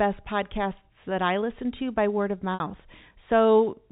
best podcasts that I listen to by word of mouth. So